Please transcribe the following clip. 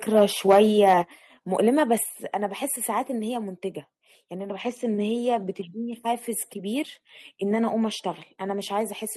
ذكرى شوية مؤلمة بس أنا بحس ساعات إن هي منتجة يعني أنا بحس إن هي بتديني حافز كبير إن أنا أقوم أشتغل أنا مش عايزة أحس